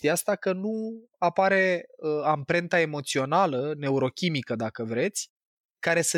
asta că nu apare uh, amprenta emoțională, neurochimică dacă vreți, care să